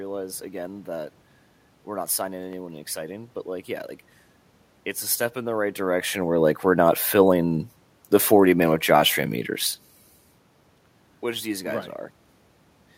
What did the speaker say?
realize again that we're not signing anyone exciting. But like, yeah, like it's a step in the right direction where like we're not filling the 40 man with Josh VanMeters, which these guys right. are.